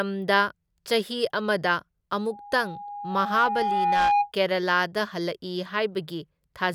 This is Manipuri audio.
ꯃꯇꯝꯗ ꯆꯍꯤ ꯑꯃꯗ ꯑꯃꯨꯛꯇꯪ ꯃꯍꯥꯕꯂꯤꯅ ꯀꯦꯔꯥꯂꯥꯗ ꯍꯜꯂꯛꯏ ꯍꯥꯏꯕꯒꯤ